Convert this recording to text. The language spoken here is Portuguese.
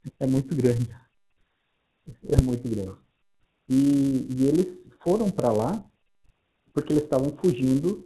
É muito grande, é muito grande. E, e eles foram para lá porque eles estavam fugindo